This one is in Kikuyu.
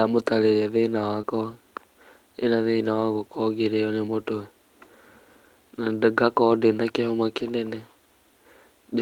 ndamũtarĩrĩa thĩna wakwa, ndĩna thĩna wagũkorwo ngĩrĩo nĩ mũtwe, na ngakorwo ndĩna kĩhoma kĩnene,